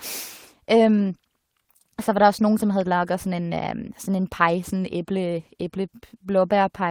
Og så var der også noen som hadde laget sånn en sånn en pai, sånn eple eple p blåbærpai-ting.